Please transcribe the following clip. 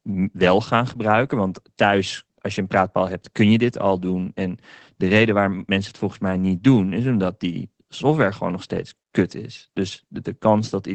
wel gaan gebruiken. Want thuis, als je een praatpaal hebt, kun je dit al doen. En de reden waarom mensen het volgens mij niet doen, is omdat die software gewoon nog steeds kut is. Dus de kans dat